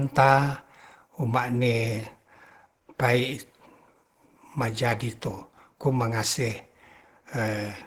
ta uma'ne pai majadi to komangas